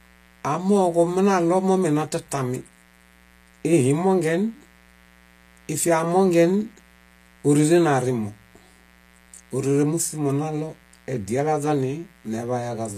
Amooġo minaɭomominatatami. Ihimongen, ifiamongen, órere narimo. Órere músimo naɭo edialaźani neḃayaġazunimi.